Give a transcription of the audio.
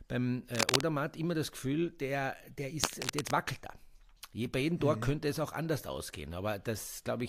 beim äh, Odermatt immer das Gefühl, der, der ist, der jetzt wackelt da. Je, bei jedem Tor mhm. könnte es auch anders ausgehen, aber das, glaube ich,